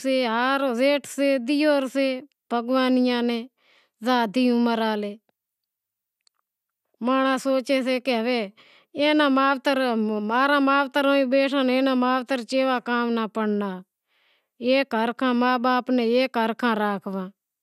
سے زیٹھ سے دیئر سے بھگوان ایئاں نیں زیادہ عمر ہالے، ایک ہرکھاں ما باپ نیں